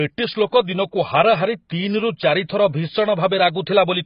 British ଲୋକ ଦିନକୁ ହାରାହାରି ୩ ରୁ ୪ ଥର ଭୀଷଣ ଭାବେ ରାଗୁଥିଲା ବୋଲି